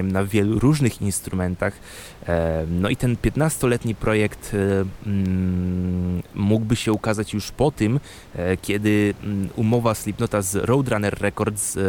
na wielu różnych instrumentach. E, no i ten 15-letni projekt e, mm, mógłby się ukazać już po tym, e, kiedy mm, umowa Slipnota z Roadrunner Records